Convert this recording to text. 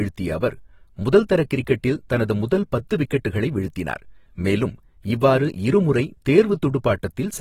வீழ்த்திய அவர், முதல் தர கிரிக்கெட்டில் தனது முதல் பத்து விக்கெட்டுகளை வீழ்த்தினார், மேலும் இவ்வாறு இரு முறை தேர்வு துடுப்பாட்டத்தில்